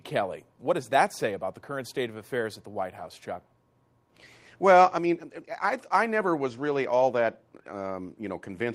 Kelly. What does that say about the current state of affairs at the White House, Chuck? Well, I mean, I, I never was really all that um, you know, convinced